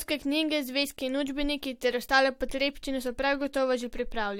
knjige, zvezki in učbeniki ter ostale potrebščine so prav gotovo že pripravljeni.